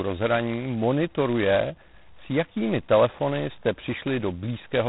rozhraní monitoruje, s jakými telefony jste přišli do blízkého